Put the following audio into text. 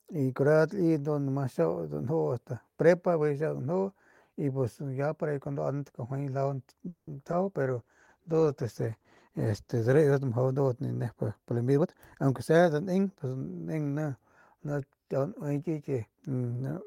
y karadat liyet ndu xiau danju ast prepa bijiy xiau danju y ya porahi kuajau nduaanat kajuay ljajau ntjajau pero ndudat este este ndudat dareudat mjau ndudat ninep nimibat aunque sea daneng pues daneng ni kiau naue kiy ki ni